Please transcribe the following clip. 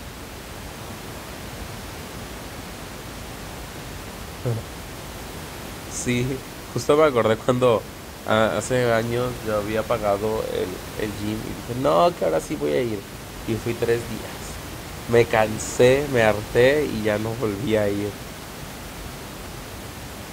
Sí, justo me acordé cuando ah, hace años yo había pagado el, el gym y dije, no, que ahora sí voy a ir. Y fui tres días. Me cansé, me harté y ya no volví a ir.